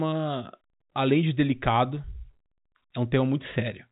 tema, além de delicado, é um tema muito sério,